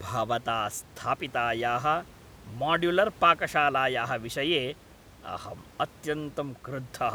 भवता स्थापितायाः माड्युलर्पाकशालायाः विषये अहं अत्यन्तं क्रुद्धः